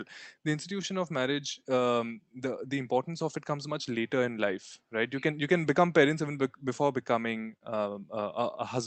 the institution of marriage, um, the the importance of it comes much later in life, right? You can you can become parents even be before becoming um, a, a, husband,